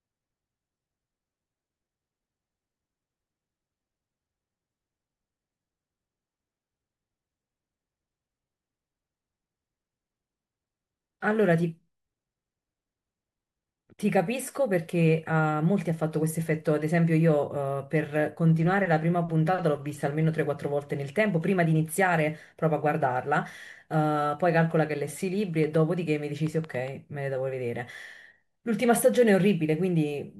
Allora ti, Ti capisco perché a molti ha fatto questo effetto, ad esempio io eh, per continuare la prima puntata l'ho vista almeno 3-4 volte nel tempo, prima di iniziare proprio a guardarla, Eh, poi calcola che lessi i libri e dopodiché mi decisi ok, me le devo vedere. L'ultima stagione è orribile, quindi